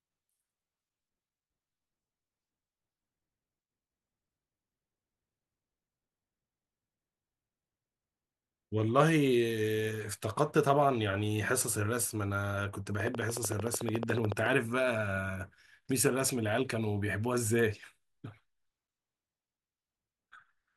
والله آه، افتقدت طبعا يعني حصص الرسم انا كنت بحب حصص الرسم جدا وانت عارف بقى ميس الرسم العيال كانوا بيحبوها ازاي